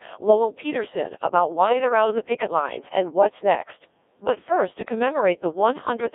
Lowell Peterson, about why they're out on the picket lines and what's next. But first, to commemorate the 100th